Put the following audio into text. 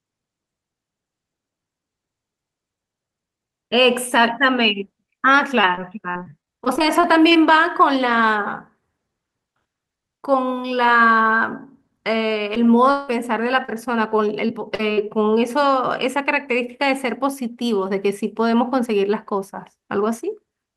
Exactamente. Ah, claro, claro. O sea, eso también va con la, con la, eh, el modo pensar de la persona, con el, po- eh, con eso, esa característica de ser positivos, de que sí podemos conseguir las cosas, algo así.